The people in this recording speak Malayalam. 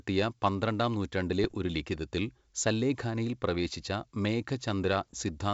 കണ്ടെത്തിയ പന്ത്രണ്ടാം നൂറ്റാണ്ടിലെ ഒരു ലിഖിതത്തിൽ സല്ലേഖാനയിൽ പ്രവേശിച്ച മേഘചംദ്ര